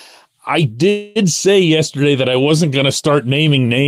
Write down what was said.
I did say yesterday that I wasn't going to start naming